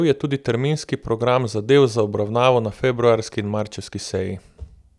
je tudi terminski program zadev za obravnavo na februarski in marčevski seji.